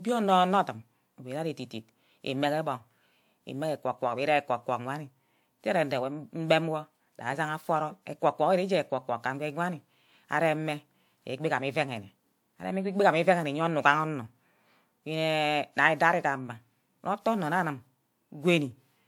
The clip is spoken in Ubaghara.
obiono onor ordum, ire ari edidit imnghe gbong, imageh egwor-gwor wanni kere mbem wor ajang aforo egwor-gwor wirey egwor-gwor wanni aremme egbi gameh ivegne, arem mme gba egam ivene uyor onor yene nna idai ari ga'ama ortor onor nna anim gma